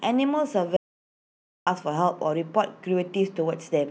animals are ask for help or report cruelties towards them